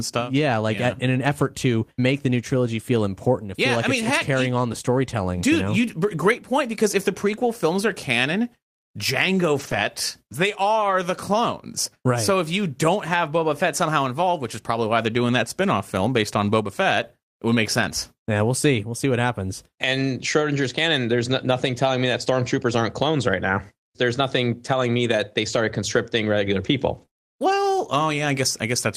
stuff. Yeah, like yeah. At, in an effort to make the new trilogy feel important, feel yeah, like I mean, it's, heck, carrying you, on the storytelling. Dude, you, know? you, great point because if the prequel films are canon, Jango Fett, they are the clones. Right. So if you don't have Boba Fett somehow involved, which is probably why they're doing that spin-off film based on Boba Fett, it would make sense. Yeah, we'll see. We'll see what happens. And Schrodinger's canon, there's no- nothing telling me that stormtroopers aren't clones right now. There's nothing telling me that they started conscripting regular people. Well, oh yeah, I guess I guess that's